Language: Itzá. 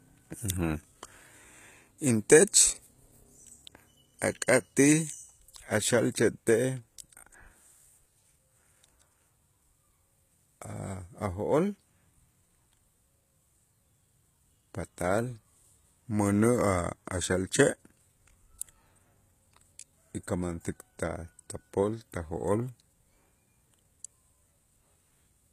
Intech ak'atij a' xalche'tej a' jo'ol patal mänä' a'-a' xalche' y kamansik ta' topol ta' jo'ol